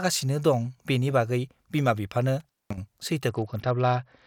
जागासिनो दं बेनि बागै बिमा बिफानो सैथोखौ खोन्थाब्ला,